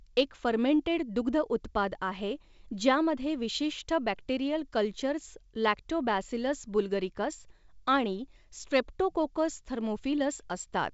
एक फर्मेंटेड दुग्ध उत्पाद आहे ज्यामध्ये विशिष्ट बॅक्टेरियल कल्चर्स लॅक्टोबॅसिलस बुल्गरिकस आणि स्ट्रेप्टोकोकस थर्मोफिलस असतात.